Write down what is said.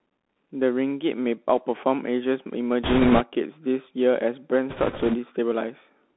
the ringgit may outperform Asia's emerging markets this year as Brent start to